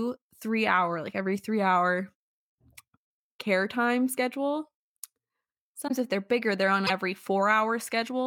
three hour, like every three hour care time schedule. Sometimes, if they're bigger, they're on every four hour schedule.